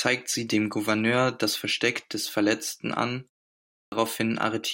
zeigt sie dem Gouverneur das Versteck des Verletzten an, daraufhin arretiert